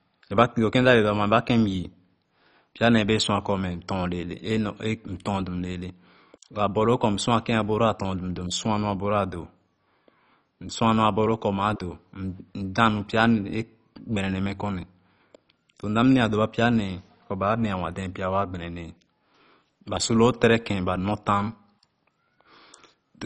ããken dõõ ama ereba kẽn nyii pya nee bẽẽ sua kõ mtõõ lẽẽle mtõõdum lẽẽle lo a borloo kõ tõõdum m sor nua a dõõ m sor mua a borloo kormaa dõõ m da nu pyagbenenee mekorne mda mna adoba pya nee ibãã ne a waadee pya wa gbenenee ba su loo terekeñ ba nor tam